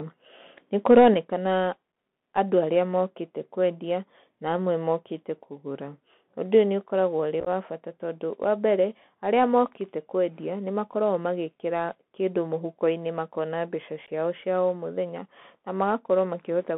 nĩ kũronekana andũ arĩa mokĩte kwendia na amwe mokĩte kũgũra. Ũndũ ũyũ nĩ ũkoragwo ũrĩ wa bata tondũ wambere, arĩa mokĩte kwendia, nĩ makoragwo magĩkĩra kĩndũ mũhuko-inĩ makona mbeca ciao cia o mũthenya, na makahota gũkorwo